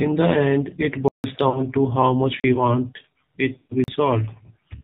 In the end it boils down to how much we want it to be solved.